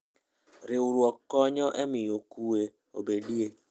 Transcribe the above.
Riwruogno konyo e miyo kuwe obedie.